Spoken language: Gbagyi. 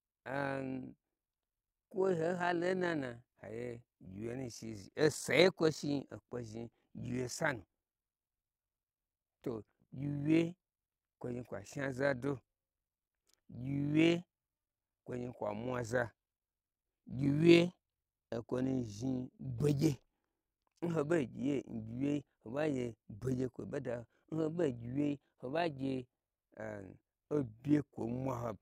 kwo ho ha lo nana hagye gyi wye nu shi osaye kwo shi kwo zhni gyi wye sanu to gyi wye kwo zhni kwa shna zado, gyi wye kwo zhni kwa mwaza, gyi wye okwonu zhni begye n hoɓei n gyi wye hoɓa gye be gye kwo ɓe daho, n ho ɓei ngyiwyei ho ɓa gye obye kwoi mwaho